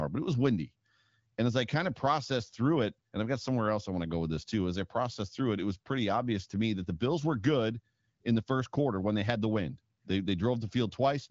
hour, but it was windy. And as I kind of processed through it, and I've got somewhere else I want to go with this too. As I processed through it, it was pretty obvious to me that the Bills were good in the first quarter when they had the wind. They, they drove the field twice,